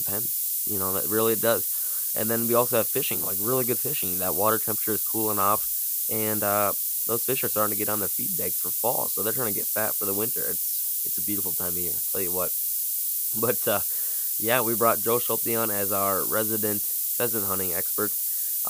depends. You know that really it does. And then we also have fishing, like really good fishing. That water temperature is cooling off, and uh, those fish are starting to get on their feed bags for fall, so they're trying to get fat for the winter. It's it's a beautiful time of year. I'll tell you what, but uh, yeah, we brought Joe Schulte on as our resident pheasant hunting expert.